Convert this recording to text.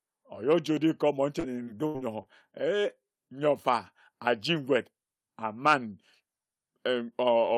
Oye oji oji ko monche ndum yor eeh, nyor-fa, aji nwut aman em owut